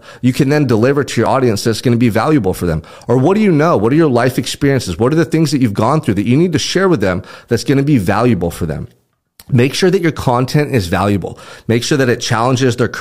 you can then deliver to your audience that's going to be valuable for them? Or what do you know? What are your life experiences? What are the things that you've gone through that you need to share with them that's going to be valuable for them? Make sure that your content is valuable. Make sure that it challenges their